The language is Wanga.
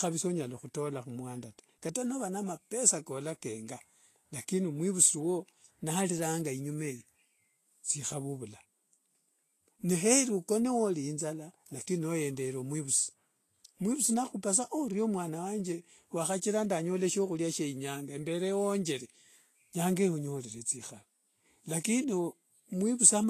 sonyala hutola humwanda ta, kata nova namapesa kola kenga lakini mwivusi wo nariranga inyuma eyi tsihavi ovula, ni heri okone ori inzala lakini noyeendere mwivusi, omwivusi nahupa sa oryo wanje wahachira ndanyola syahuria sye inyanga embere wonjere enyanga eyo onyorere tsihavi, lakini mwivusi